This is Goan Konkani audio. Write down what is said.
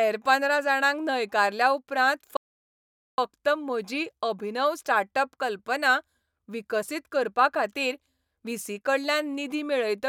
हेर पंदरा जाणांक न्हयकारल्या उपरांत फकत म्हजी अभिनव स्टार्ट अप कल्पना विकसीत करपाखातीर व्ही. सी.कडल्यान निधी मेळयतकच